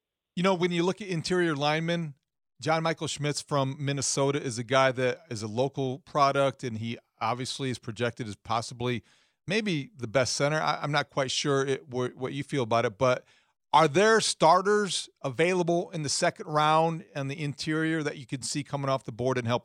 You know, when you look at interior linemen, John Michael Schmitz from Minnesota is a guy that is a local product, and he obviously is projected as possibly maybe the best center. I, am not quite sure it, what you feel about it, but are there starters available in the second round and the interior that you can see coming off the board and helping